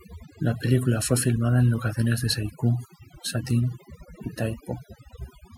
La película fue filmada en locaciones de Sai Kung, Sha Tin y Tai Po.